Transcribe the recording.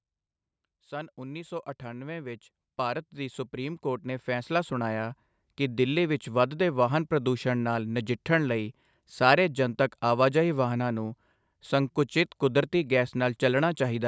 ਸੰਨ ਉੱਨੀ ਸੌ ਅਠਣਵੇਂ ਵਿੱਚ, ਭਾਰਤ ਦੀ ਸੁਪਰੀਮ ਕੋਰਟ ਨੇ ਫੈਸਲਾ ਸੁਣਾਇਆ ਕਿ ਦਿੱਲੀ ਵਿੱਚ ਵਧਦੇ ਵਾਹਨ ਪ੍ਰਦੂਸ਼ਣ ਨਾਲ ਨਜਿੱਠਣ ਲਈ ਸਾਰੇ ਜਨਤਕ ਆਵਾਜਾਈ ਵਾਹਨਾਂ ਨੂੰ ਸੰਕੁਚਿਤ ਕੁਦਰਤੀ ਗੈਸ ਨਾਲ ਚਲਣਾ ਚਾਹੀਦਾ